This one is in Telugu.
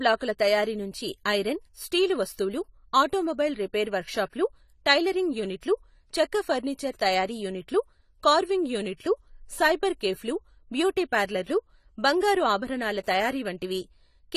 బ్లాకుల తయారీ నుంచి ఐరన్, స్టీలు వస్తువులు, ఆటోమొబైల్ రిపేర్ వర్క్షాపులు, టెయిలరింగ్ యూనిట్లు, చెక్క ఫఱ్నీచర్ తయారీ యూనిట్లు, కార్వింగ్ యూనిట్లు, సైబర్ కేఫ్లు, బ్యూటీ పార్లర్లు, బంగారు ఆభరణాల తయారీ వంటివి